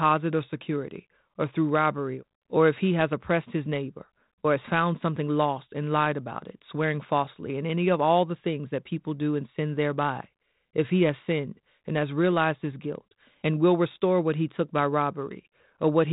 deposit or security, or through robbery, or if he has oppressed his neighbor, or has found something lost and lied about it, swearing falsely, in any of all the things that people do and sin thereby, if he has sinned and has realized his guilt, and will restore what he took by robbery, or what